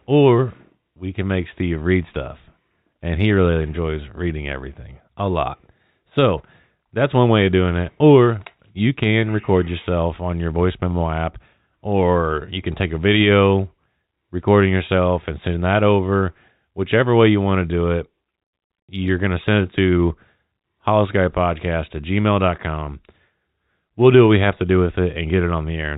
Or we can make Steve read stuff, and he really enjoys reading everything a lot. So that's one way of doing it. Or you can record yourself on your voice memo app, or you can take a video recording yourself and send that over. Whichever way you want to do it, you're going to send it to holoskypodcast at gmail.com. We'll do what we have to do with it and get it on the air and